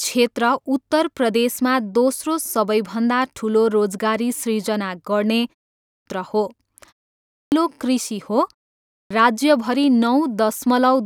क्षेत्र उत्तर प्रदेशमा दोस्रो सबैभन्दा ठुलो रोजगारी सृजना गर्ने क्षेत्र हो, पहिलो कृषि हो, राज्यभरि नौ दशमलव